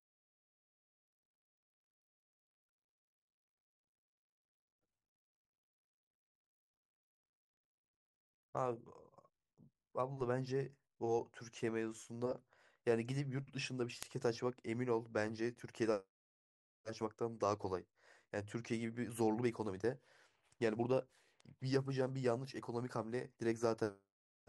Abi Abla bence o Türkiye mevzusunda yani gidip yurt dışında bir şirket açmak emin ol bence Türkiye'de açmaktan daha kolay. Yani Türkiye gibi bir zorlu bir ekonomide yani burada bir yapacağın bir yanlış ekonomik hamle direkt zaten